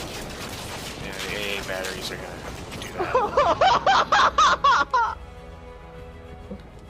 Yeah, the AA batteries are gonna do that.